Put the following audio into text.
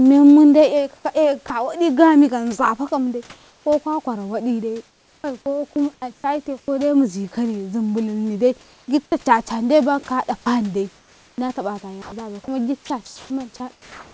men mundai eka ka ea ka waɗi gami kan zafakam de ko kwaro waɗi de kai ko kum anca aite kode mizikane zumbu linne de jiɗta cacani de bam ka ɗafani de na takanta yardabai, kuma giɗ ta ƃ